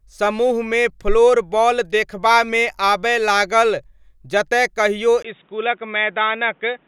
समूहमे फ्लोरबॉल देखबामे आबय लागल जतए कहियो इसकुलक मैदानक